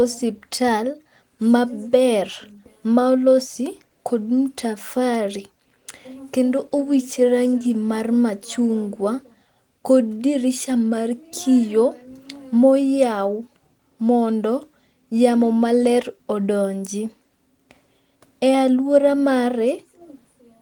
osiptal maber malosi kod mtafari kendo owiche rangi mar machungwa kod dirisa mar kiyo moyaw mondo yamo maler odonji. E aluora mare